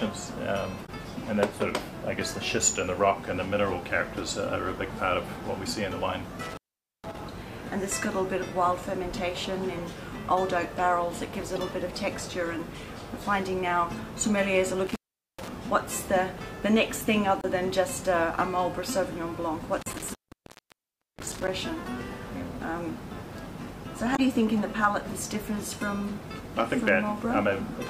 Um, and that sort of, I guess, the schist and the rock and the mineral characters are a big part of what we see in the wine. And this got a little bit of wild fermentation in old oak barrels. It gives a little bit of texture and finding now sommeliers are looking what's the, the next thing other than just a, uh, a Marlborough Sauvignon Blanc, what's expression. Um, so how do you think in the palate this differs from I think from that, Marlborough? I mean,